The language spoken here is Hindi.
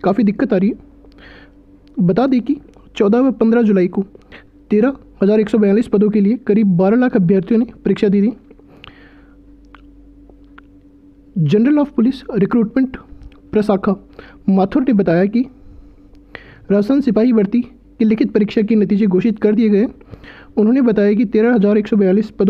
काफ़ी दिक्कत आ रही है बता दें कि चौदह व पंद्रह जुलाई को तेरह हज़ार एक सौ बयालीस पदों के लिए करीब बारह लाख अभ्यर्थियों ने परीक्षा दी थी जनरल ऑफ पुलिस रिक्रूटमेंट प्रशाखा माथुर ने बताया कि राजस्थान सिपाही भर्ती की लिखित परीक्षा के नतीजे घोषित कर दिए गए उन्होंने बताया कि तेरह हज़ार एक सौ बयालीस पदों